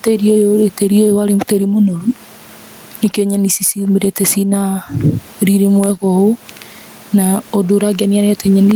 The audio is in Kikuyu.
tĩĩri ũyũ rĩ, tĩĩri ũyũ warĩ mũnoru, nĩkĩo nyeni ici ciumĩrĩte ciina riri mwega ũũ. Na ũndũ ũrangenia nĩ atĩ nyeni